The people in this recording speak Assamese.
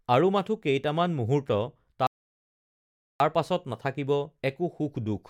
আৰু মাথো কেইটামান মুহুৰ্ত্ত তাৰ পাছত নাথাকিব একো সুখদুখ